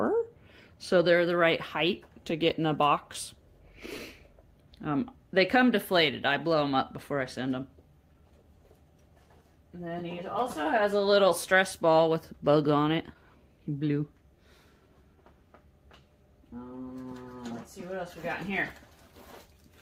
So they're the right height to get in a box. Um, they come deflated. I blow them up before I send them. And then he also has a little stress ball with a bug on it. Blue. see what else we got in here.